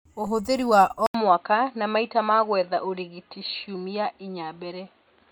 Ũhũthĩri wa o-mwaka, na maita ma gwetha ũrigiti ciumia inya mbele